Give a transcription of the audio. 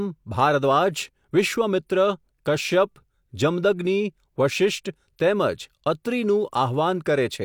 ભારદ્વાજ, વિશ્વામિત્ર, કશ્યપ, જમદગ્નિ, વશિષ્ટ, તેમજ, અત્રિનું, આહવાન કરે છે.